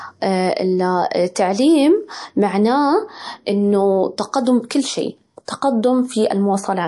ال التعليم معناه إنه تقدم بكل شيء تقدم في المواصلات،